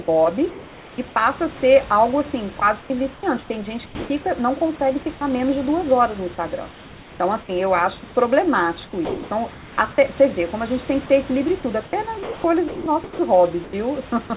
hobby e passa a ser algo assim, quase que viciante. Tem gente que fica, não consegue ficar menos de duas horas no Instagram. Então, assim, eu acho problemático Então, até você vê como a gente tem que ter equilíbrio em tudo, até nas escolhas dos nossos hobbies, viu?